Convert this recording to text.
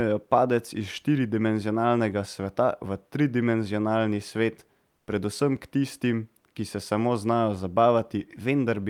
padec iz štiri dimenzionalnega sveta v tridimenzionalni svet, predvsem k tistim, ki se samo znajo zabavati, vendar